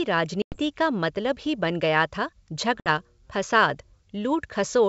राजनीति का मतलब ही बन गया था झगड़ा, फसाद, लूट खसोट,